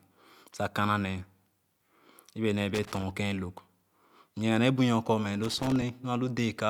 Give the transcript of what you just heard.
sa kànà nee yebenee bee tom kèn log m nyìgìa nee bunor kor loo sor nì dɛɛ alu dɛɛkaɛ